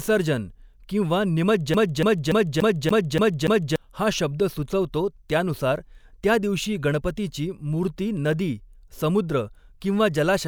'विसर्जन' किंवा 'निमज्जनम्' हा शब्द सुचवतो त्यानुसार, त्या दिवशी गणपतीची मूर्ती नदी, समुद्र किंवा जलाशयात